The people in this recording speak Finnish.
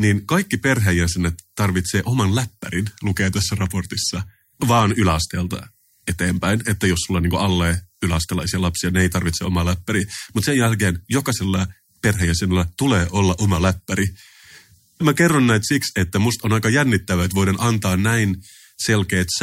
niin kaikki perheenjäsenet tarvitsee oman läppärin, lukee tässä raportissa, vaan yläasteelta eteenpäin. Että jos sulla on niin alle yläastelaisia lapsia, ne ei tarvitse omaa läppäriä. Mutta sen jälkeen jokaisella perheenjäsenellä tulee olla oma läppäri. Mä kerron näitä siksi, että musta on aika jännittävää, että voidaan antaa näin selkeät